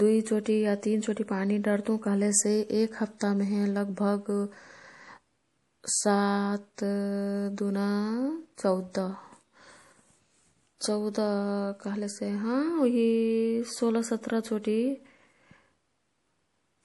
दुईचोटी या तीनचोटी पानी दर्तुं कह्लेसे एक हप्तामेहे लगभग सात दुना चौद, चौद क्हलेसे हाँ उही सोह्र सत्र चोटी